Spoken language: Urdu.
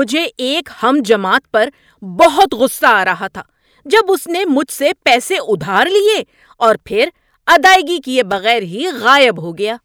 مجھے ایک ہم جماعت پر بہت غصہ آ رہا تھا جب اس نے مجھ سے پیسے ادھار لیے اور پھر ادائیگی کیے بغیر ہی غائب ہو گیا۔